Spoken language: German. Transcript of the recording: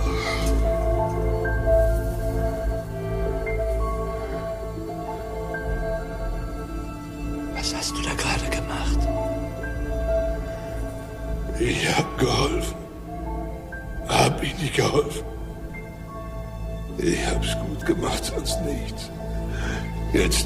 hast du da gerade gemacht? Ich hab geholfen. Hab ich nicht geholfen? Ich hab's gut gemacht, sonst nichts. Jetzt